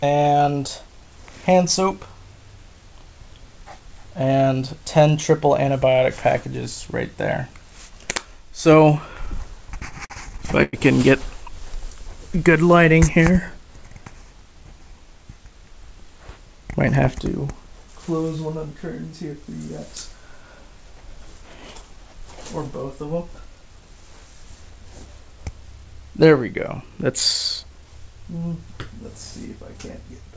And hand soap and 10 triple antibiotic packages right there. So if I can get good lighting here, might have to close one of the curtains here for you guys. Or both of them. There we go. That's. Mm, let's see if I can't get